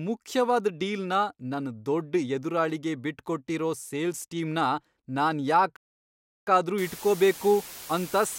ಮುಖ್ಯವಾದ್ ಡೀಲ್ನ ನನ್ ದೊಡ್ಡ್ ಎದುರಾಳಿಗೇ ಬಿಟ್ಕೊಟ್ಟಿರೋ ಸೇಲ್ಸ್ ಟೀಮ್ನ ನಾನ್ ಯಾಕಾದ್ರೂ ಇಟ್ಕೋಬೇಕು? ಅಂತ ಸಿ.ಇ.ಒ.